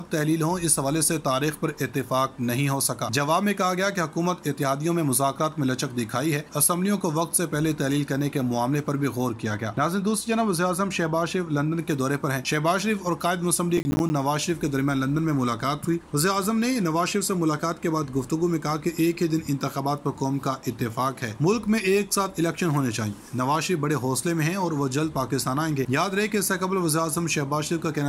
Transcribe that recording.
تحلیل ہوں اس حوالے سے تاریخ پر اتفاق نہیں ہو سکا جواب میں کہا گیا کہ حکومت اتحادیوں میں مذاکرات میں لچک دکھائی ہے اسمبلیوں کو وقت سے پہلے تحلیل کرنے کے معاملے پر بھی غور کیا گیا دوسری جناب وزیر اعظم شہباز شریف لندن کے دورے پر ہیں شہباز شریف اور قائد مسلم نواز شریف کے درمیان لندن میں ملاقات ہوئی وزیر اعظم نے نواز شریف سے ملاقات کے بعد گفتگو میں کہا کہ ایک ہی دن انتخابات پر قوم کا اتفاق ہے ملک میں ایک ساتھ الیکشن ہونے چاہیے نواز شریف بڑے حوصلے میں ہیں اور وہ جلد پاکستان آئیں گے یاد رہے کہ اس سے قبل وزیر اعظم شہباز شریف کا کہنا